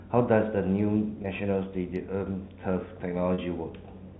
how does the new National Stadium turf technology work